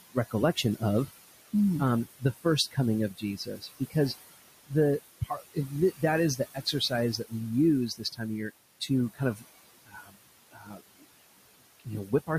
recollection of mm. um, the first coming of Jesus. Because the part th- that is the exercise that we use this time of year to kind of uh, uh, you know whip